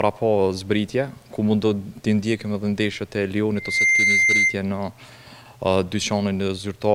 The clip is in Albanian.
pa po zbritje, ku mund do të ndjekim edhe ndeshët e Lionit ose të kemi zbritje në dyqanin e zyrtarët